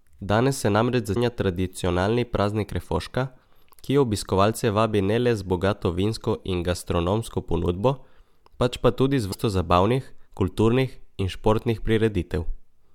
Danes se namreč začenja tradicionalni Praznik refoška, ki obiskovalce vabi ne le z bogato vinsko in gastronomsko ponudbo, pač pa tudi z vrsto zabavnih, kulturnih in športnih prireditev.